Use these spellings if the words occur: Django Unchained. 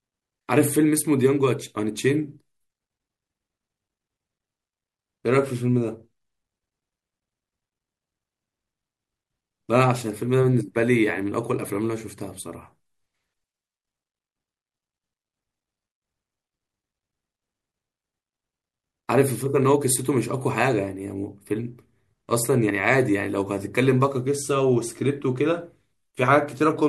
عارف فيلم اسمه ديانجو ان تشين ايه رايك في الفيلم ده لا عشان الفيلم ده بالنسبه لي يعني من اقوى الافلام اللي انا شفتها بصراحه عارف الفكره ان هو قصته مش اقوى حاجه يعني هو فيلم اصلا يعني عادي يعني لو هتتكلم بقى قصه وسكريبت وكده في حاجات كتير اقوى